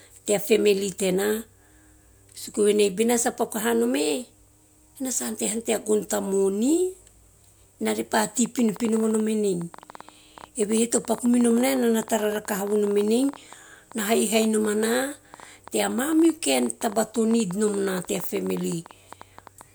bena sa paku hanon e enna sa ante hanom tea gono ta moni ene re pa tei pinopino vonom enei, evehe to paku minom na e enana tara rakaha vonom en na haihai nom ana tea tea mamihu kaen taba to nid nom na tea family.